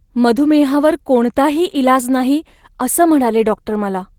मधुमेहावर कोणताही इलाज नाही असं म्हणाले डॉक्टर मला.